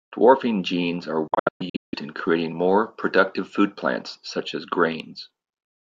Dwarfing genes are widely used in creating more productive food plants, such as grains.